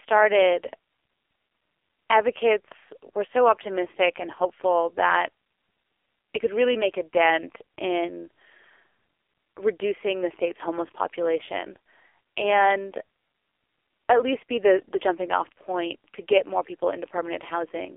started, advocates were so optimistic and hopeful that it could really make a dent in reducing the state's homeless population. And at least be the, the jumping off point to get more people into permanent housing.